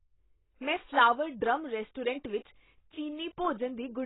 ਮੈਂ flower drum restaurant ਵਿੱਚ ਚੀਨੀ ਭੋਜਨ ਦੀ